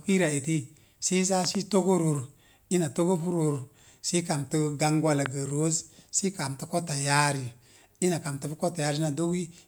piira eti. Sə i zaa sə i togo roro. Ina togo pu roro sə i kantə gwangwuwalarozz səi kamtə ko̱ta yaari. Ina kamtə pu ko̱ta yaari sə ina dogi,